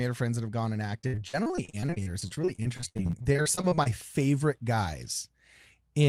friends that have gone inactive. Generally, animators, it's really interesting. They're some of my favorite guys